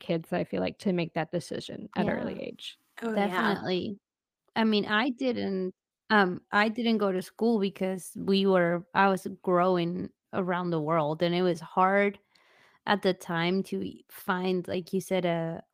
kids i feel like to make that decision at yeah. an early age oh, definitely yeah. i mean i didn't um i didn't go to school because we were i was growing around the world and it was hard at the time to find like you said a